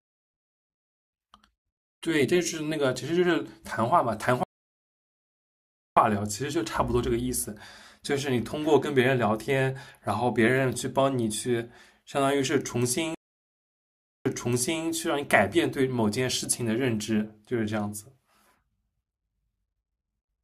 对，这是那个，其实就是谈话嘛，谈话话疗，其实就差不多这个意思。就是你通过跟别人聊天，然后别人去帮你去，相当于是重新去让你改变对某件事情的认知，就是这样子。